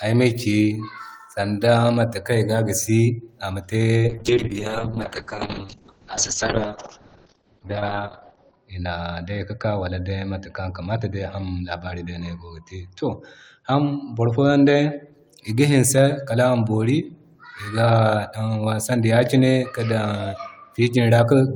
ay ma ci sanda mata kan iga gisi ama te giribiyanŋ mata kan aman sara di na day ka kaa wala day matakaɲ kamata day, a labari day no ay gogi te. To boro foyan iga hinse kal ama boori iga a waasandi ya kine ka dan firinji ra ki